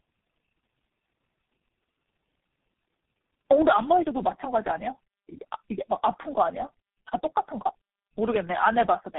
어, 근데 안마 의자도 마찬가지 아니야? 이게, 아- 이게 막 아픈 거 아니야? 다 똑같은가? 모르겠네. 안 해봐서